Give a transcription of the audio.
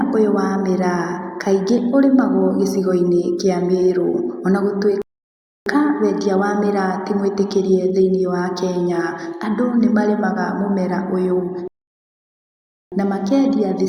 ũyũ wa mĩraa, kaingĩ ũrĩmagwo gĩcigo-inĩ kĩa Meru. Ona gũtũĩka wendia wa mĩraa, ti mwĩtĩkĩrie thĩinĩ wa Kenya, andũ nĩ marĩmaga mũmera ũyũ na makendia thĩ